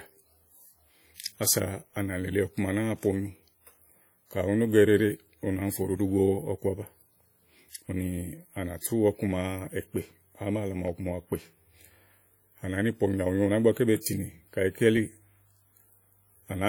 ása à nà lili ɔku ma bàáa ponyo. kà ú ná go eɖeɖe, ù nà mi fò ɖuɖu go ɔkuaba. úni à nàtú ɔku màa èkpè, hàá mà lɔ nɔ̀ku ma èkpè, à nàá ni pòomlanyo ù nyonìà ígbɔké be tinì kayi káyí elíì, à nàáa